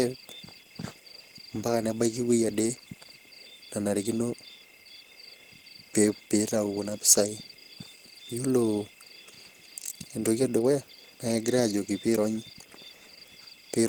mpaka nebaiki ewueji ade nenarikino pee itayu kuna pisai .Yiolo entoki edukuya naa kegirae ajoki pirony